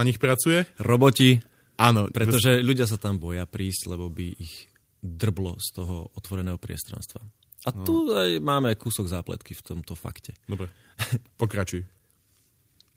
na nich pracuje. Roboti. Áno. Pretože pres... ľudia sa tam boja prísť, lebo by ich drblo z toho otvoreného priestranstva. A no. tu aj máme kúsok zápletky v tomto fakte. Dobre. Pokračuj.